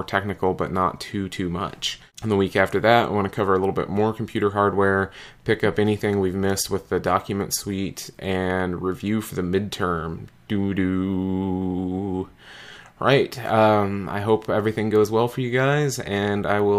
technical, but not too, too much. And the week after that, I want to cover a little bit more computer hardware, pick up anything we've missed with the document suite, and review for the midterm. Doo doo. Right. Um, I hope everything goes well for you guys, and I